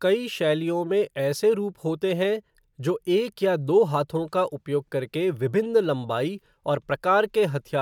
कई शैलियों में ऐसे रूप होते हैं जो एक या दो हाथों का उपयोग करके विभिन्न लंबाई और प्रकार के हथियारों